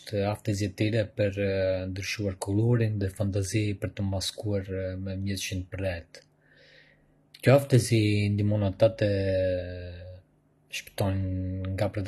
është aftësia e tyre për të ndryshuar kulurin dhe fantasi për t'u maskuar me mjedisin përreth. Kjo aftësi i ndihmon ata të shpëtojnë nga